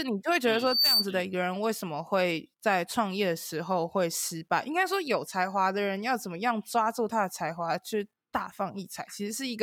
你就会觉得说，这样子的一个人为什么会在创业的时候会失败？应该说，有才华的人要怎么样抓住他的才华去大放异彩，其实是一